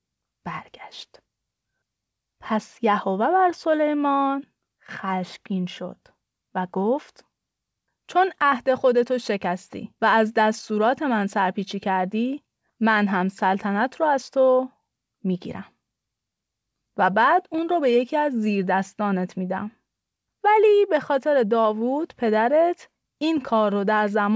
برگشت پس یهوه بر سلیمان خشمگین شد و گفت چون عهد خودتو شکستی و از دستورات من سرپیچی کردی من هم سلطنت رو از تو میگیرم و بعد اون رو به یکی از زیر دستانت میدم ولی به خاطر داوود پدرت این کار رو در زمان